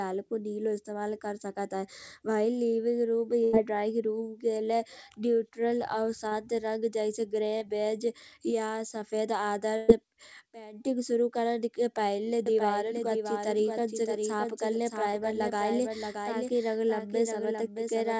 या हल्को नीलो इस्तमाल कर सकत है। वही लिविंग रूम पे या ड्रॉइंग रूम के लिए। नैचरल और साथ रंग जैसे ग्रे बेज या सफेद पेंटिंग सुरू करन के पहले दीवारन को अच्छे तरीका से साफ कर ले प्राइमर लगा ले। ताकि रंग लंबे समय तक टिक्क्र रहे।